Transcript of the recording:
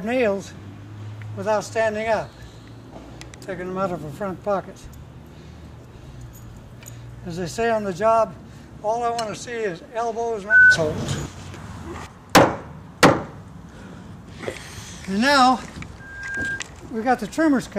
nails without standing up, taking them out of her front pockets. As they say on the job, all I want to see is elbows and assholes. And now, we got the trimmers